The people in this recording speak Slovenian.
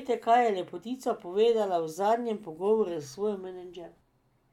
kaj je lepotica povedala v zadnjem pogovoru s svojo menedžerko.